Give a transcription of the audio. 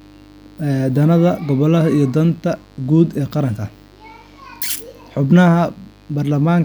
danaha gobollada iyo danta guud ee qaranka. Xubnaha baarlamaanka